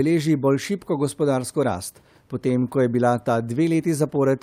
beleži bolj šibko gospodarsko rast, potem ko je bila ta dve leti zapored